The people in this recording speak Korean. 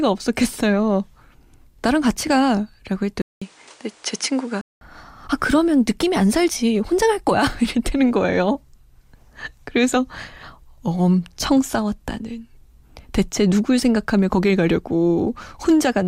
없었겠어요. 나랑 같이 가. 라고 했더니 네, 제 친구가 아, 그러면 느낌이 안 살지. 혼자 갈 거야. 이랬다는 거예요. 그래서 엄청 싸웠다는. 대체 누굴 생각하며 거길 가려고 혼자